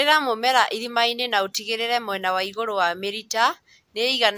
mũmera irimainĩ na ũtigĩrĩre mwena wa igũrũ wa mĩrita nĩ ĩiganaine